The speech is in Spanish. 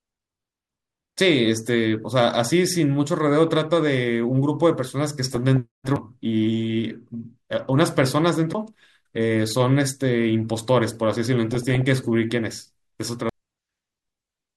Sí, este, o sea, así sin mucho rodeo trata de un grupo de personas que están dentro de invierno y eh, unas personas dentro grupo eh, son este, impostores, por así decirlo, entonces tienen que descubrir quién es. De eso trata.